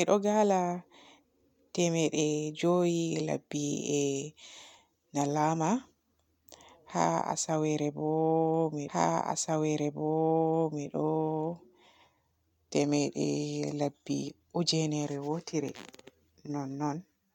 ɗo gala temede joowi e lebbi e lallama. Haa asawere bo mi ɗo temede lebbi ojinere wootere, nonnon